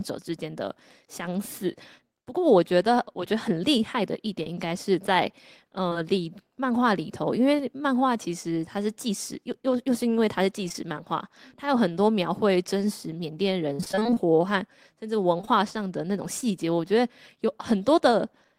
者之间的相似。不过我觉得，我觉得很厉害的一点，应该是在呃里漫画里头，因为漫画其实它是纪实，又又又是因为它是纪实漫画，它有很多描绘真实缅甸人生活和甚至文化上的那种细节，我觉得有很多的